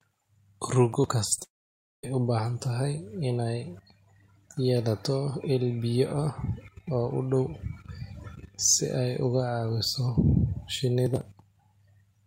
Rugo kastaa u baahan tahay inay yeelato il biyo ah oo u dhow si ay uga caawiso shinnida